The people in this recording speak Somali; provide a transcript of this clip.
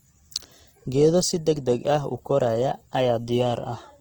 Geedo si degdeg ah u koraya ayaa diyaar ah.